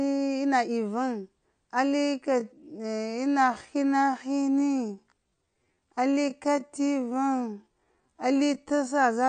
ina ivuŋ, ali ina hina hini, ali kativuŋ, ali tasa za